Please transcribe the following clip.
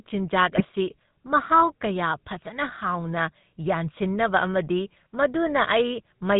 ꯆꯤꯟꯖꯥꯛ ꯑꯁꯤ ꯃꯍꯥꯎ ꯀꯌꯥ ꯐꯖꯅ ꯍꯥꯎꯅ ꯌꯥꯟꯁꯤꯟꯅꯕ ꯑꯃꯅꯤ ꯃꯗꯨꯅ ꯑꯩ